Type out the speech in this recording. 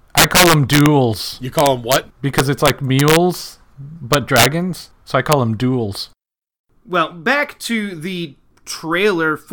I call them duels. You call them what? Because it's like mules, but dragons. So I call them duels. Well, back to the trailer